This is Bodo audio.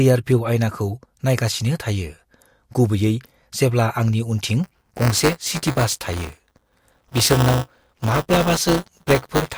रिआरभिउ आयनाखौ नायगासिनो थायो, गुबैयै जेब्ला आंनि उनथिं गंसे सिटि बास थायो। बिसोरनाव माब्लाबासो ब्रेकफोर